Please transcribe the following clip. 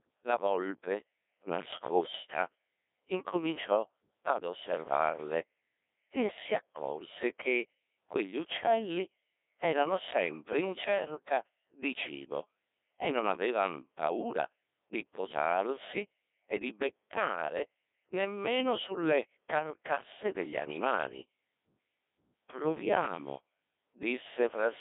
La volpe, nascosta, incominciò ad osservarle e si accorse che quegli uccelli erano sempre in cerca di cibo e non avevano paura di posarsi e di beccare nemmeno sulle carcasse degli animali. Proviamo, disse fra